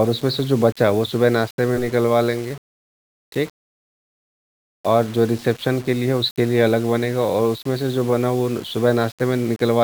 और उसमें से जो बचा वो सुबह नाश्ते में निकलवा लेंगे ठीक और जो रिसेप्शन के लिए है, उसके लिए अलग बनेगा और उसमें से जो बना वो न- सुबह नाश्ते में निकलवा